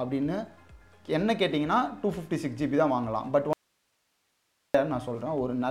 அப்படின்னு என்ன கேட்டிங்கன்னா டூ ஃபிஃப்டி சிக்ஸ் ஜிபி தான் வாங்கலாம் பட் யாரும் நான் சொல்கிறேன் ஒரு